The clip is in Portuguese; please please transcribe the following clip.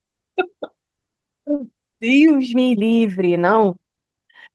Deus me livre, não.